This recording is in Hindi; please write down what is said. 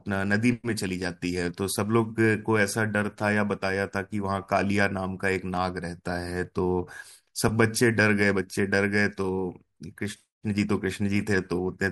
अपना नदी में चली जाती है तो सब लोग को ऐसा डर था या बताया था कि वहाँ कालिया नाम का एक नाग रहता है तो सब बच्चे डर गए बच्चे डर गए तो कृष्ण जी तो कृष्ण जी थे तो उतने